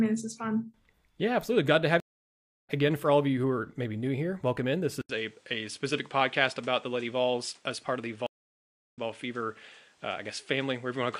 me. This is fun. Yeah, absolutely. Glad to have Again, for all of you who are maybe new here, welcome in. This is a, a specific podcast about the Lady Vols as part of the Vol Basketball Fever, uh, I guess, family, whatever you want to